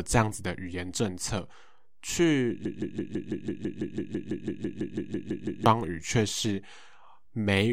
这样子的语言政策。去双语却是美